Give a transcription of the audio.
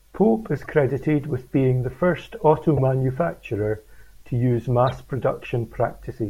Pope is credited with being the first auto manufacturer to use mass production practices.